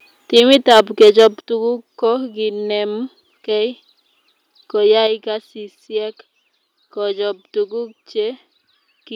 Timit ab kechob tukuk ko kinem ke koyay kasisiek kochop tukuk che